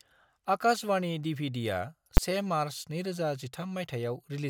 आकाश बाणी डि.भि.डि.आ 1 मार्च 2013 माइथायाव रिलिज